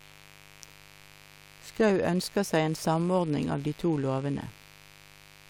Schou ønsker seg en samordning av de to lovene.